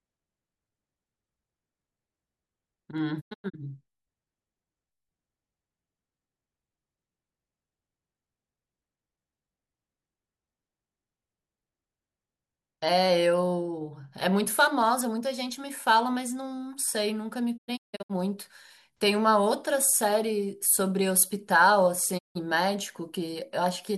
Uhum. É, eu. É muito famosa, muita gente me fala, mas não sei, nunca me prendeu muito. Tem uma outra série sobre hospital, assim, e médico, que eu acho que